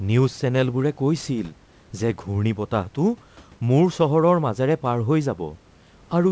news চেনেলবোৰে কৈছিল যে ঘূৰ্ণীবতাহটো মোৰ চহৰৰ মাজেৰে পাৰ হৈ যাব আৰু